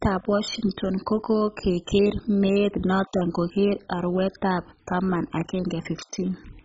tab Washington kogokoker meet noton kongeten Arawet tab taman agenge 15